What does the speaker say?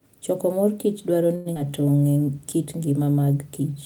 Choko mor kich dwaro ni ng'ato ong'e kit ngima magkich